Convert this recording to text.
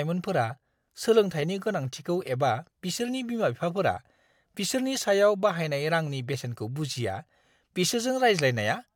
लायमोनफोरा सोलोंथायनि गोनांथिखौ एबा बिसोरनि बिमा-बिफाफोरा बिसोरनि सायाव बाहायनाय रांनि बेसेनखौ बुजिया, बिसोरजों रायज्लायनाया